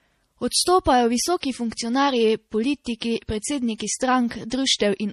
Odstopajo visoki funkcionarji, politiki, predsedniki strank, društev in